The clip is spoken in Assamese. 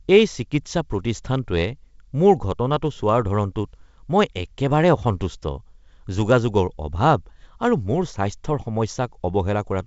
এই চিকিৎসা প্ৰতিষ্ঠানটোৱে মোৰ ঘটনাটো চোৱাৰ ধৰণটোত মই একেবাৰে অসন্তুষ্ট। যোগাযোগৰ অভাৱ আৰু মোৰ স্বাস্থ্যৰ সমস্যাক অৱহেলা কৰাটো